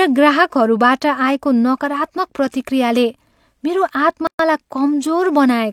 ग्राहकहरूबाट आएको नकारात्मक प्रतिक्रियाले मेरो आत्मालाई कमजोर बनाएको